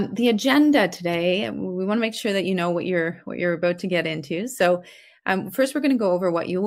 the agenda today, we want to make sure that you know what you're what you're about to get into. So, um, first, we're going to go over what you